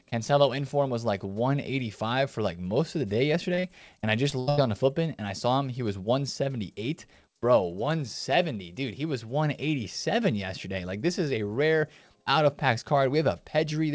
Cancelo inform was like 185 for like most of the day yesterday. And I just logged on to Flippin and I saw him. He was 178. Bro, 170. Dude, he was 187 yesterday. Like this is a rare out of packs card. We have a Pedri